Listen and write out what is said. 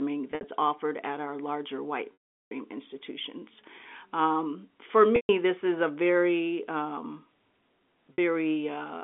that's offered at our larger white mainstream institutions. Um, for me, this is a very, um, very uh,